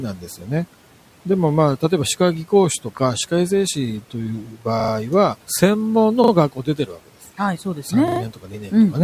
なんですよね。でもまあ例えば歯科技工士とか歯科衛生士という場合は専門の学校出てるわけです。はい、そうですね。3年とか2年とかね。うんうん